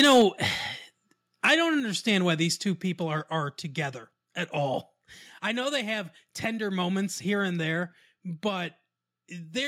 know i don't understand why these two people are are together at all i know they have tender moments here and there but their